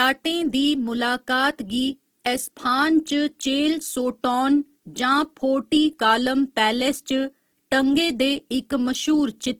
समराटें दी मुलाकात गी एस्फहान च चेहल सोटौन जां फोर्टी कालम पैलेस च टंगे दे इक मश्हूर